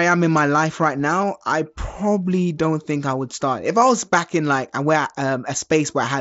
am in my life right now, I probably don't think I would start. If I was back in like where um, a space where I had